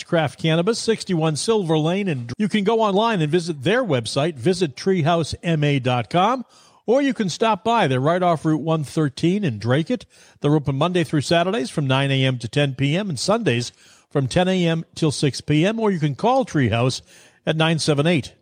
Craft Cannabis, 61 Silver Lane in You can go online and visit their website, visit treehousema.com, or you can stop by. They're right off Route 113 in it They're open Monday through Saturdays from 9 a.m. to 10 p.m. and Sundays from 10 a.m. till 6 p.m. Or you can call Treehouse at 978